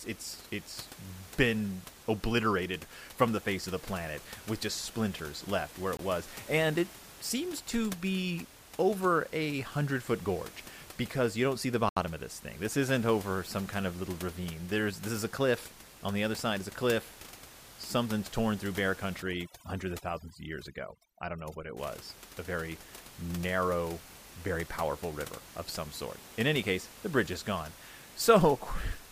it's it's been obliterated from the face of the planet with just splinters left where it was, and it seems to be over a hundred foot gorge because you don't see the bottom of this thing. This isn't over some kind of little ravine. There's this is a cliff on the other side is a cliff. Something's torn through bear country hundreds of thousands of years ago. I don't know what it was. A very narrow, very powerful river of some sort. In any case, the bridge is gone. So,